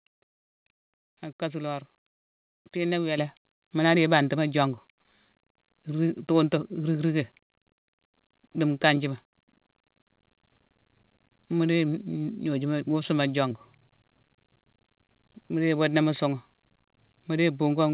a kasulorma; fiina wélé mula déye ibantimma jongu-r-tuntu, rig-rigé di nkajima, mu déye-u-ugnojuma kusuma jongu, mu déye bundena mu sunghé, mu déye bungone